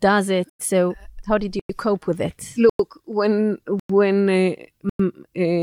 does it. So how did you cope with it? Look, when when uh, m-